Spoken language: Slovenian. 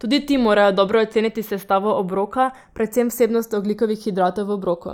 Tudi ti morajo dobro oceniti sestavo obroka, predvsem vsebnost ogljikovih hidratov v obroku.